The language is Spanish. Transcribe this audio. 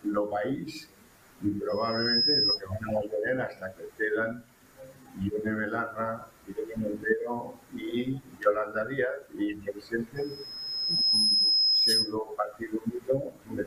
lo país y probablemente es lo que van a tener hasta que quedan Ione Belarra, Irene Montero y día y presenten un pseudo partido único de